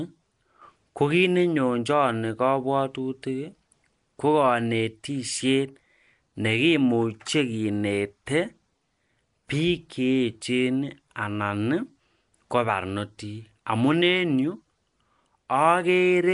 kokit nenonchan kabwatutik kokanetishet neimuche Kente bik cheyechen anan ko barnotik amun en Yu agere